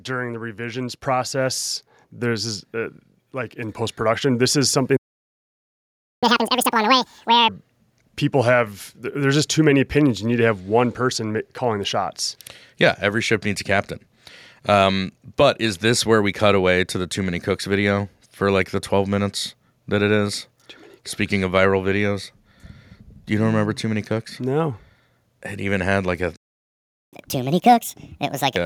during the revisions process. There's uh, like in post production. This is something that happens every step along the way, where people have there's just too many opinions. You need to have one person calling the shots. Yeah, every ship needs a captain. Um, but is this where we cut away to the too many cooks video for like the 12 minutes that it is? Speaking of viral videos, you don't remember Too Many Cooks? No. It even had like a Too Many Cooks. It was like